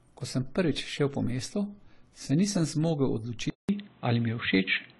ko sem prvič šel po mestu, se nisem zmogel odločiti, ali mi je všeč